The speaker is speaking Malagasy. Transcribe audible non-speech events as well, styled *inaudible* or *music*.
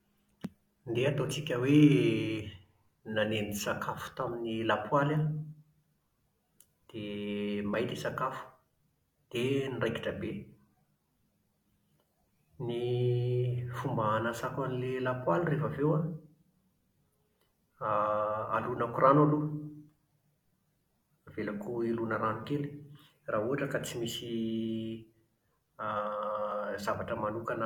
*noise* ndeha hataontsika hoe *hesitation* nanendy sakafo tamin'ny lapoaly aho, dia *hesitation* may ilay sakafo. Dia *hesitation* niraikitra be. Ny *hesitation* fomba hanasako an'ilay lapoaly rehefa avy eo an, a *hesitation* alonako rano aloha. Avelako hilona rano kely. Raha ohatra ka tsy misy *hesitation* a *hesitation* zavatra manokana